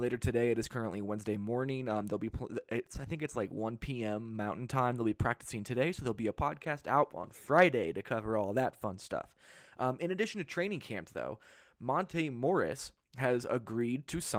later today. It is currently Wednesday morning. Um, they'll be, pl- it's, I think it's like 1 p.m. Mountain Time. They'll be practicing today, so there'll be a podcast out on Friday to cover all that fun stuff. Um, in addition to training camp, though, Monte Morris has agreed to